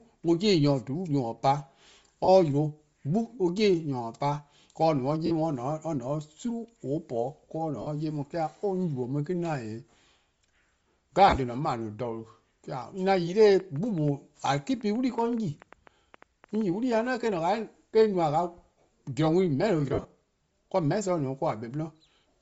on 'yi tutu nyor-a pa, or 'yle 'gbu on 'yi 'i nyor pa. ka or no 'de or 'ye 'on, or :ne 'o :gwie: on po-a 'do :wor or :ne 'de or 'ye on. 'De or 'da 'o 'on yubo: :on 'weh 'o, 'de 'on 'da een dhih 'jeh mor-: 'mor-: :a ne :dha :due', 'de or 'da :ao'. 'De or 'da 'on yi 'nor 'gbu :a keepin-a 'wlii 'do :wor 'on yi, 'on yi 'o 'wlii eh 'we 'beh-dih en 'ye 'we :meheh'lo no zean', :meheh' 'sorn no :wor :dhe-dih :a :ne 'de 'di